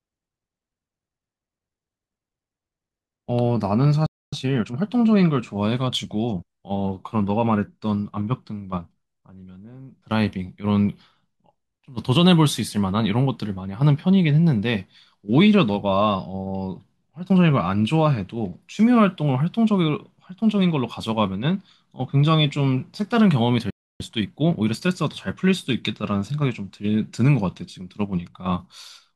어, 나는 사실 좀 활동적인 걸 좋아해가지고 어, 그런 너가 말했던 암벽 등반 아니면은 드라이빙 이런 좀 더 도전해볼 수 있을 만한 이런 것들을 많이 하는 편이긴 했는데, 오히려 너가, 어, 활동적인 걸 안 좋아해도 취미 활동을 활동적인, 활동적인 걸로 가져가면은, 어, 굉장히 좀 색다른 경험이 될 수도 있고, 오히려 스트레스가 더 잘 풀릴 수도 있겠다라는 생각이 좀 들, 드는 것 같아, 지금 들어보니까.